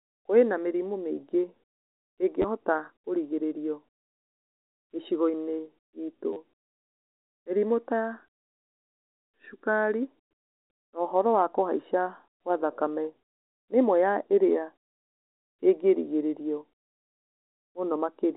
Kwĩna mĩrimũ mĩingĩ ĩngĩhota kũrigĩrĩrio gĩcigo-inĩ gitũ. Mĩrimũ ta cukari na ũhoro wa kũhaica gwa thakame nĩ ĩmwe ya ĩrĩa ĩngĩgirĩrĩrio mũno makĩria.